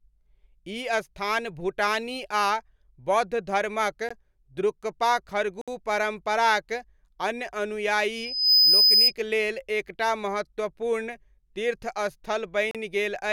ई स्थान भूटानी आ बौद्ध धर्मक द्रुक्पा खरगु परम्पराक अन्य अनुयायी लोकनिक लेल एक टा महत्वपूर्ण तीर्थस्थल बनि गेल